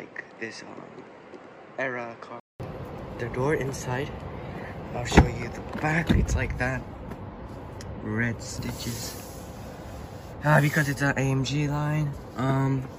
like this um, era car the door inside. I'll show you the back. It's like that. Red stitches. Ah, because it's an AMG line. Um,